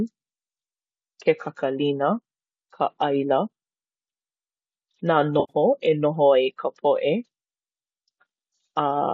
ke kakalina, ka ʻaila, nā noho e noho ai ka poʻe, a